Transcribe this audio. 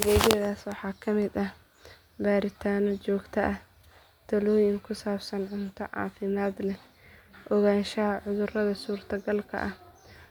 adeegyadaas waxaa ka mid ah baaritaanno joogto ah talooyin ku saabsan cunto caafimaad leh ogaanshaha cudurrada suurtagalka ah